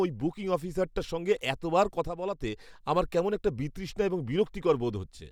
ওই বুকিং অফিসারটার সঙ্গে এতবার কথা বলাতে আমার কেমন একটা বিতৃষ্ণা এবং বিরক্তিকর বোধ হচ্ছে।